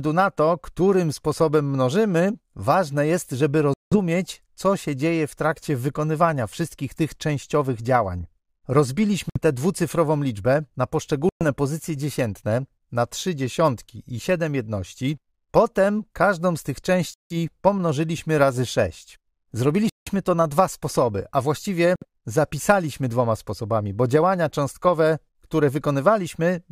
na to, którym sposobem mnożymy, ważne jest, żeby rozumieć, co się dzieje w trakcie wykonywania wszystkich tych częściowych działań. Rozbiliśmy tę dwucyfrową liczbę na poszczególne pozycje dziesiętne, na trzy dziesiątki i siedem jedności, Potem każdą z tych części pomnożyliśmy razy 6. Zrobiliśmy to na dwa sposoby, a właściwie zapisaliśmy dwoma sposobami, bo działania cząstkowe, które wykonywaliśmy,